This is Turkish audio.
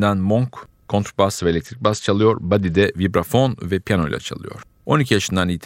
Monk kontrbas ve elektrik bas çalıyor, Buddy de vibrafon ve piyanoyla çalıyor. 12 yaşından